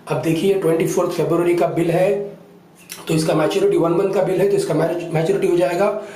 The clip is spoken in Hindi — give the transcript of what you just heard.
अब देखिए ट्वेंटी फोर्थ फेबर का बिल है तो इसका मैच्योरिटी वन मंथ का बिल है तो इसका मैच्योरिटी हो जाएगा